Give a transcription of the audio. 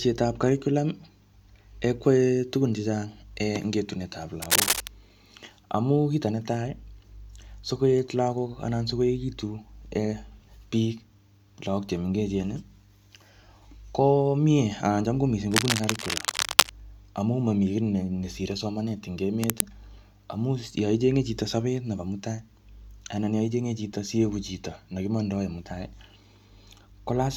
Bosietap curriculum kwae tugun chechang eng etunetap lagok. Amu kito netai, sikoet lagok anan sikoekitu um] biik lagok che mengechen, ko miee anan cham ko missing kobune curriculum. Amu mamii kiy nesire somanet ebg emet. Amu yaichenge chito sapet nebo mutai anan yaichenge chito sieku chito nekimandae mutai, ko lasima